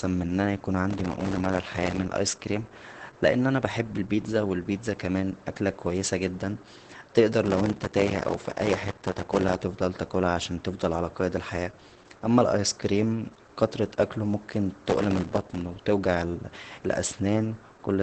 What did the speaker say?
من ان انا يكون عندى مؤونه مدى الحياه من الايس كريم لان انا بحب البيتزا و البيتزا كمان اكله كويسه جدا تقدر لو انت تايه او فى اى حته تاكلها تفضل تاكلها عشان تفضل على قيد الحياه اما الايسكريم كترة اكله ممكن تؤلم البطن و توجع الاسنان كل